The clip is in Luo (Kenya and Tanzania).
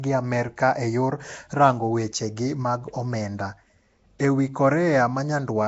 gi Amerka e yor rango wechegi mag omenda, ewi Korea manyandwat